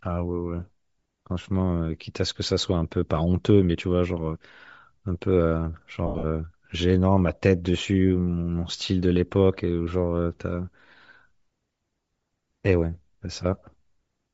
Ah ouais, ouais. Franchement, euh, quitte à ce que ça soit un peu, pas honteux, mais tu vois, genre, euh, un peu, euh, genre, euh, gênant, ma tête dessus, mon, mon style de l'époque, et genre, Et ouais, c'est ça.